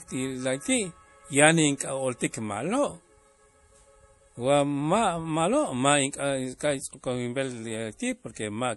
ti la'ayti' yan ink'a'ooltik ma'lo' wa ma' ma'lo' ma' inka inka'aj intz'o'kol inb'el ti la'ayti', porque